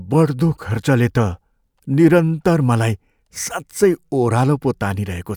बढ्दो खर्चले त निरन्तर मलाई साँच्चै ओह्रालो पो तानिरहेको